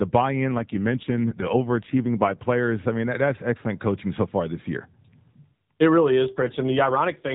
buy in, like you mentioned, the overachieving by players, I mean, that, that's excellent coaching so far this year. It really is, Pritch. And the ironic thing,